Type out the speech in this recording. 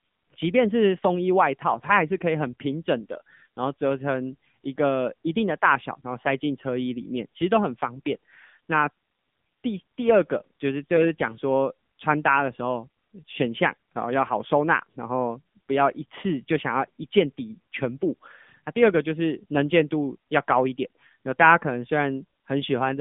即便是风衣外套，它还是可以很平整的，然后折成一个一定的大小，然后塞进车衣里面，其实都很方便。那第第二个就是，这是讲说穿搭的时候选项，然后要好收纳，然后不要一次就想要一件底全部。那第二个就是能见度要高一点。有大家可能虽然很喜欢这